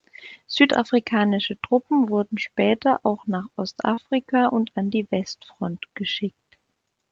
Südafrikanische Truppen wurden später auch nach Ostafrika und an die Westfront geschickt.